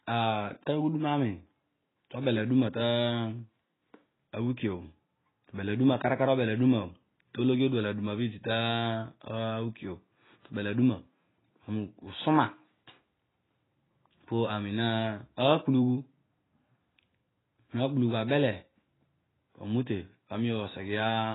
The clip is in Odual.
Ah taghudum ami tobel aduma ta wiki obho obel aduma tolo ghi obual aduma bho odi ta wiki bho obel aduma aamin usuma pami ana kpu lughu ami abele amute pami oseghe